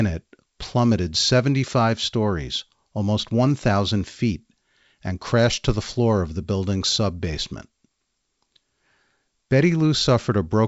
it, plummeted 75 stories, almost 1,000 feet, and crashed to the floor of the building's subbasement. Betty Lou suffered a broken